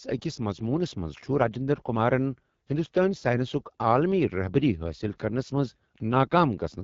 أکِس مضموٗنس منٛز چُھ راجِنٛدر کُمارن ہِنٛدُستٲنی ساینَسُک عالمی رہبٔری حٲصِل کرنس منٛز ناکام گَژھنہٕ